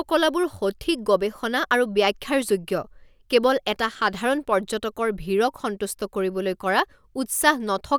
শিল্পকলাবোৰ সঠিক গৱেষণা আৰু ব্যাখ্যাৰ যোগ্য, কেৱল এটা সাধাৰণ পৰ্য্যটকৰ ভীৰক সন্তুষ্ট কৰিবলৈ কৰা উৎসাহ নথকা